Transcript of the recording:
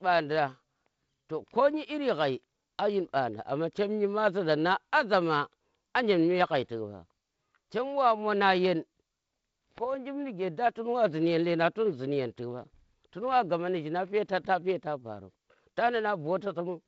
mbada to ko yi irri xhai anje yin mbada amma chem nymalti za nang azama anje tik ɓa, chem wa mona yeng koh jiim nige da tun wa ziin yon nlena tun ziin yon tik ɓa, tun wa gama a petar ta peta varo tana na bota si mu?